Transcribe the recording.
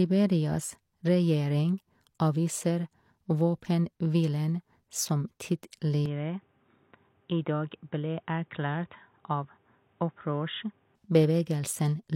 Liberias regjering avviser våpenhvilen som tidligere i dag ble erklært av opprørsbevegelsen